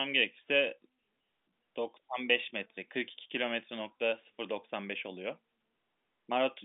gerekirse 95 metre. 42 kilometre nokta 0.95 oluyor. Maraton,